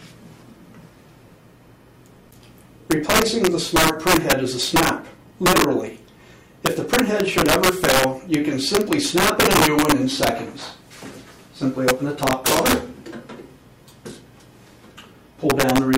Replacing the smart printhead is a snap, literally. If the printhead should ever fail, you can simply snap in a new one in seconds. Simply open the top cover, pull down the